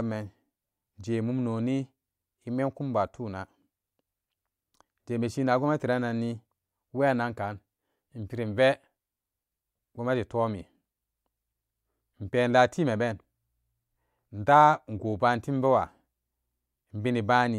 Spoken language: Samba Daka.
government je mum noni ɛ memkumba tuna, jeme shinna gomnati ranni we yannan kaan in piriin ve gomnati too mi in pe in zan time ben, inda, ingo pbantim bewa, in bini pbanni,